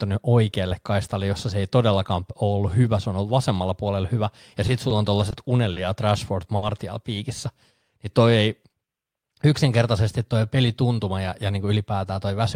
tuonne oikealle kaistalle, jossa se ei todellakaan ollut hyvä, se on ollut vasemmalla puolella hyvä ja sitten sulla on tuollaiset uneliaat Rashford Martial piikissä, niin toi ei yksinkertaisesti toi pelituntuma ja, ja niinku ylipäätään toi väsymys